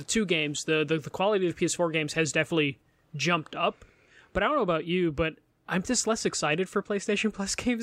two games, the, the, the quality of the PS4 games has definitely jumped up. But I don't know about you, but I'm just less excited for PlayStation Plus games